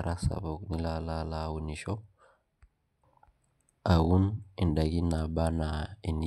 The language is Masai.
sapuk nilo na alo aunisho aun ndakini nabaa ana